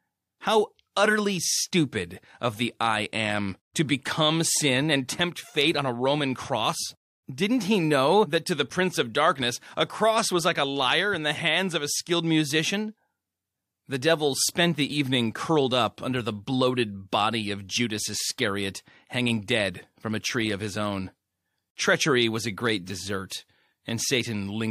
How utterly stupid of the I am to become sin and tempt fate on a Roman cross? Didn't he know that to the Prince of Darkness, a cross was like a lyre in the hands of a skilled musician? The devil spent the evening curled up under the bloated body of Judas Iscariot, hanging dead from a tree of his own. Treachery was a great dessert, and Satan